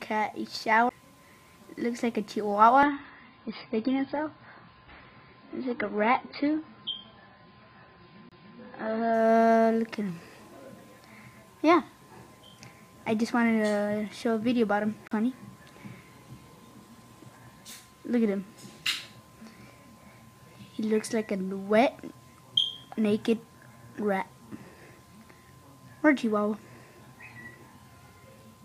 cat a shower. It looks like a chihuahua. It's licking itself. It's like a rat too. Uh, look at him. Yeah. I just wanted to show a video about him funny. Look at him. He looks like a wet, naked rat. Or chihuahua.